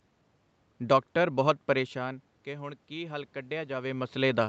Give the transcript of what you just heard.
Doctor ਬਹੁਤ ਪ੍ਰੇਸ਼ਾਨ ਕਿ ਹੁਣ ਕੀ ਹੱਲ ਕੱਢਿਆ ਜਾਵੇ ਮਸਲੇ ਦਾ.